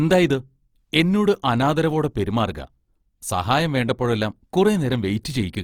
എന്തായിത്? എന്നോട് അനാദരവോടെ പെരുമാറുക, സഹായം വേണ്ടപ്പോഴെല്ലാം കുറെ നേരം വെയിറ്റ് ചെയ്യിക്കുക.